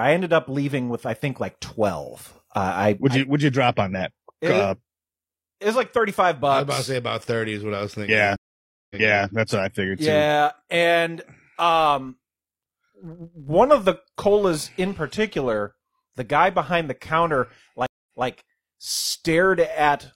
I ended up leaving with I think like twelve. Uh, I would you would you drop on that? It, uh, it was like thirty five bucks. I was about to say about thirty is what I was thinking. Yeah, that's what I figured. Too. Yeah, and um, one of the colas in particular, the guy behind the counter like stared at